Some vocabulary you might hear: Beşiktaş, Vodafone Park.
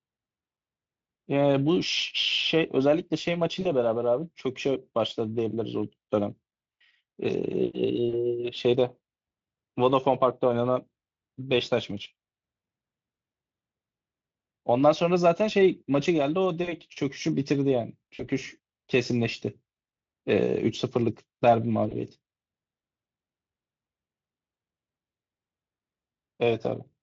E, bu ş- şey özellikle şey maçıyla beraber abi çöküşe başladı diyebiliriz o dönem. Ee, şeyde Vodafone Park'ta oynanan Beşiktaş maçı. Ondan sonra zaten şey maçı geldi o direkt çöküşü bitirdi yani. Çöküş kesinleşti. Ee, 3-0'lık derbi mağlubiyeti. Evet abi.